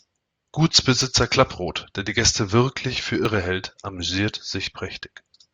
Gutsbesitzer Klapproth, der die Gäste wirklich für Irre hält, amüsiert sich prächtig.